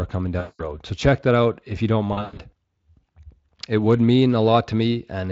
coming down road. So check that out if you don't mind. It would mean a lot to me, and